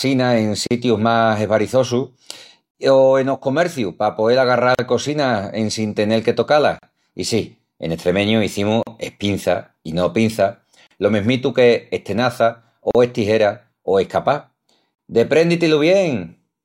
assina en sitius más esvarizosus, o enos comercius pa poel agarral cosinas en sin tenel que tocá-las... I sí, en estremeñu izimus espinças i no pinças, lo mesmitu que estenazas o estijeras o escapás. Deprendi-ti-lu bien!